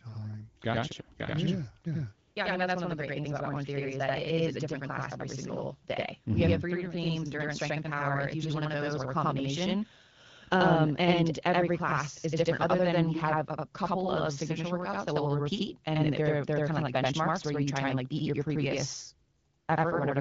time. Gotcha. Gotcha. Yeah. Yeah. Yeah. I mean, that's one of the great things about Orange Theory is that it is a different class every single day. Mm-hmm. We have three different themes endurance, strength, and power. It's usually one of those or a combination. Um, and every class is different. Other than we have a couple of signature workouts that will repeat, and they're they're kind of like benchmarks where you try and like beat your previous effort or whatever